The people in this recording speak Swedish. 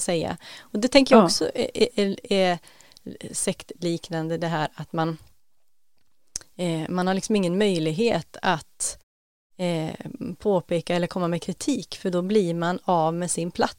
säga. Och det tänker jag också är, är, är sektliknande det här att man Eh, man har liksom ingen möjlighet att eh, påpeka eller komma med kritik för då blir man av med sin